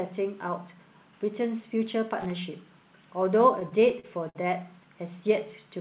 setting out Britain's future partnership although a date for that has yet to